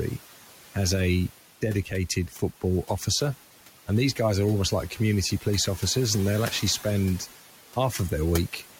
has a dedicated football officer. And these guys are almost like community police officers, and they'll actually spend half of their week